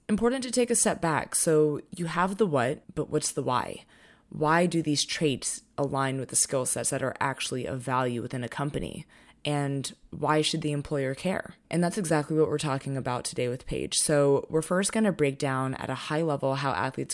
important to take a step back. So you have the what, but what's the why? Why do these traits align with the skill sets that are actually of value within a company? and why should the employer care? And that's exactly what we're talking about today with Paige. So, we're first going to break down at a high level how athletes